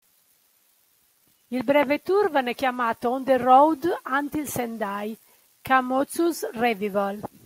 Il breve Tour venne chiamato "On the Road Until Sendai Kamotsu's Revival".